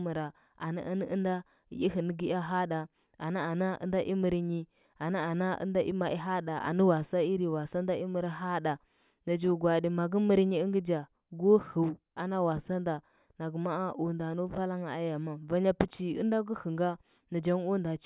mɚra anɚ anɚ ɚnda i hɚ nɚkɚea hahɗa, ana ana ɚna i mɚrnyi, ana ana ɚnda i mai hahɗa, anɚ wasa iri wasa nda i mɚr hahɗa naji gwaɗi magɚ mɚr ɚngɚ ja go hɚu ana wasanda nagɚ maa nde nau valangha a yama. Vanya pɚchi ɚnda gɚ hɚnga nachangh o nda